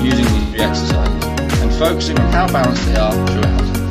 using these exercises and focusing on how balanced they are throughout.